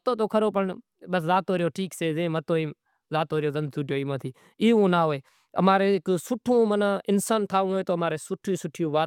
ماں رے زندگی ماں ہارو کام لیئے ماناں آگر ودھے اینے حوالے تھیں بدہاں نیں خبر پڑے کہ دکھائی ماں تھے تو سوٹھے نمونے وات کری کہ زے